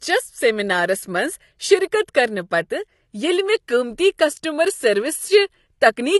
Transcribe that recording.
دلچسپ سیمینارَس منٛز شرکت کرنہٕ پتہٕ، ییٚلہ مےٚ قیمتی کسٹٔمَر سروسِ چہ تکنیکہٕ